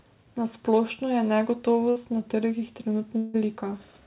Na splošno je negotovost na trgih trenutno velika.